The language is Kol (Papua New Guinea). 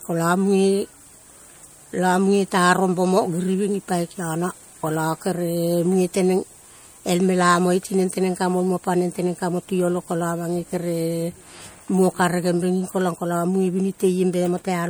kolo muge, kolo muge ta rombomo giriving ipai kiono, kolo kere muge teneng el mela moe tineng teneng ka mol muo tiolo, kolo neng kere, bugo karegem be ging kolong. Kolo muge binitel lembe mo talong